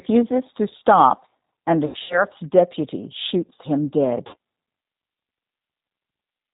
refuses to stop and a sheriff's deputy shoots him dead.